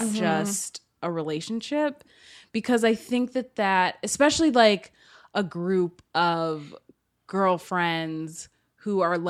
not mm-hmm. just a relationship because I think that that especially like a group of girlfriends who are like